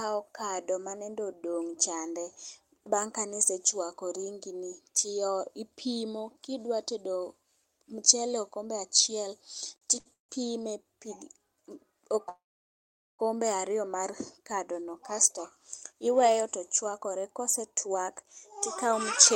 kado manende odong chande bang' kanisechwako ringi ni ti tipimo. Kidwa tedo mchele okombe achiel tipime pii okombe ariyo mar kado no kasto iweyo to chwakore. Kosetwak tikawo